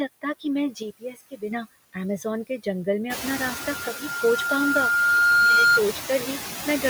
लगता कि मैं जी.पी.एस. के बिना अमेज़न के जंगल में अपना रास्ता कभी खोज पाऊँगा। यह सोच कर ही मैं डर